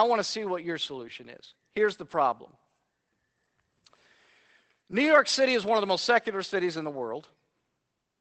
I want to see what your solution is. Here's the problem New York City is one of the most secular cities in the world,